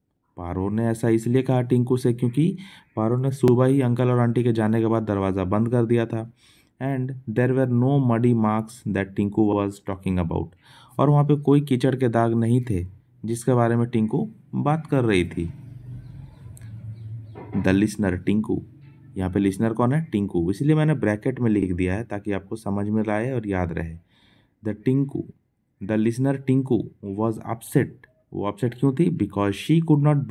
पारो ने ऐसा इसलिए कहा टिंकू से क्योंकि पारो ने सुबह ही अंकल और आंटी के जाने के बाद दरवाज़ा बंद कर दिया था and there were no muddy marks that Tinku was talking about और वहाँ पे कोई कीचड़ के दाग नहीं थे जिसके बारे में टिंकू बात कर रही थी द लिसनर टिंकू यहाँ पे लिसनर कौन है टिंकू इसलिए मैंने ब्रैकेट में लिख दिया है ताकि आपको समझ में आए और याद रहे the Tinku the listener Tinku was upset वो अपसेट क्यों थी बिकॉज शी कुड नॉट